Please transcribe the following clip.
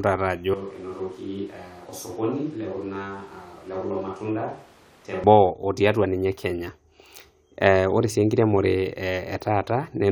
taata ajo enotoki osokoni lekuna ah lekulo matunda teboo o tiatua ninye Kenya. Eh Ore si enkiremore e taata